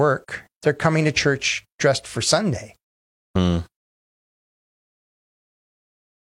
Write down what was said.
work they're coming to church dressed for sunday mm. so how